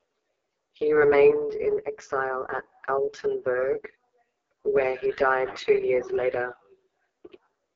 He remained in exile at Altenburg, where he died two years later.